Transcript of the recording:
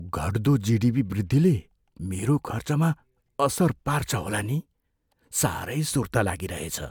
घट्दो जिडिपी वृद्धिले मेरो खर्चमा असर पार्छ होला नि। साह्रै सुर्ता लागिरहेछ।